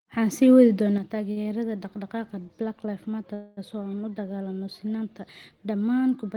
Waxaan sii wadi doonaa taageerada dhaqdhaqaaqa Black Lives Matter oo aan u dagaallano sinnaanta dhammaan kubadda cagta."